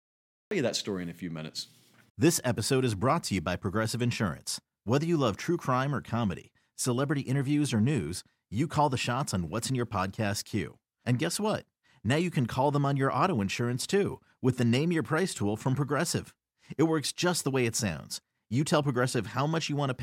you that story in a few minutes. This episode is brought to you by Progressive Insurance. Whether you love true crime or comedy, celebrity interviews or news, you call the shots on what's in your podcast queue. And guess what? Now you can call them on your auto insurance too with the Name Your Price tool from Progressive. It works just the way it sounds. You tell Progressive how much you want to